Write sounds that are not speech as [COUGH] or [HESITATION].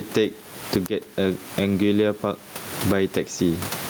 it take to get [HESITATION] Angullia Park by taxi